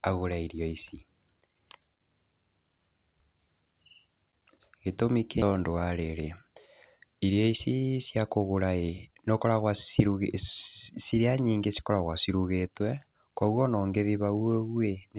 agũre irio ici, gĩtũmi kĩngĩ nĩtondũ wa rĩrĩ, irio ici cia kũgũra ĩ nĩũkoraga iria nyingĩ cikoragwo cirugĩtwe kwoguo ona ũngĩthi hau ĩ